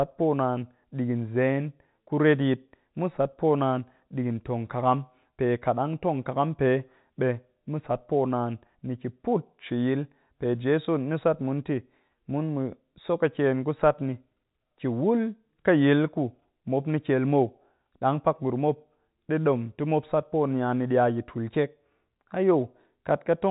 sat poo naan a ɗigin zen ku retyit, mu sat po naan digin tong kakam pe kat ɗang tong kakam pe ɓe mu sat poo naan ni ki put shi yil pe jeso ni sat mun te mun mu so ka kyen ku sat ni ki wul ƙɨ yil ku mop ni kyel muw ɗang pak ngurum mop ɗi ɗom ti mop sat po naan ni ɗii a yi tul kyek, hayo! Kat ka tong